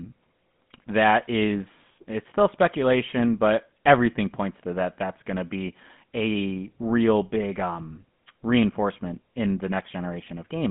that is, it's still speculation, but everything points to that. That's going to be a real big um, reinforcement in the next generation of gaming.